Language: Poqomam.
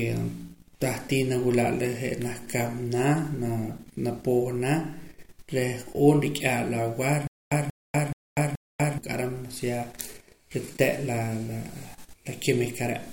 tah tii nawila'la re' je' naj kamna naa napuhna reh q'uun rik'ia'la awah nawuk'aram masiaa rite' laa la kimik are'